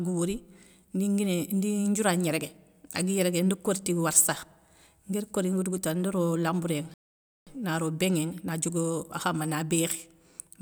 wori ndi nguiné, ndi dioura gnérégué, agua yérégué nda kori ti warssa, nguéri nkori nga dougouta, nda ro lambouré ŋa na ro bénŋé ŋa na diogueuuu akhama na békhi